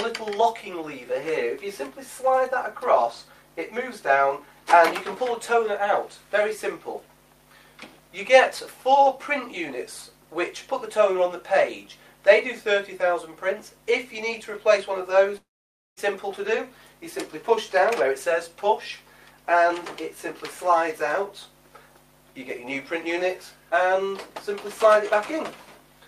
little locking lever here. If you simply slide that across, it moves down and you can pull the toner out. Very simple. You get four print units which put the toner on the page. They do 30,000 prints. If you need to replace one of those, simple to do. You simply push down where it says push and it simply slides out. You get your new print units, and simply slide it back in.